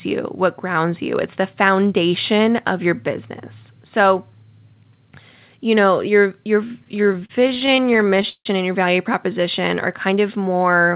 you, what grounds you. It's the foundation of your business. So, you know, your your your vision, your mission and your value proposition are kind of more